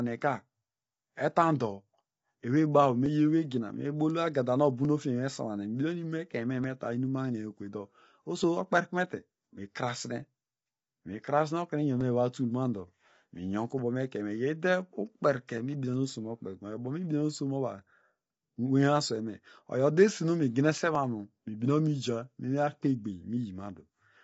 ka etan dọ eweyba meyi ewey gina mebol agadanuobunofiyehine esavahine mibinen okunu imo ekenyme eta inum mahine oso okperikumete mi krasne mikrasne okunu inyome ivotul mado minyoku bọ mekenyme iyo ude ukperke mibine oku nu oso mokperkme bọ nu mebine okun oso movanweyi asweyme oyo ode esi nu mignese mani mibinen okunu meja mu inwi akpegbneiny nu miyimadu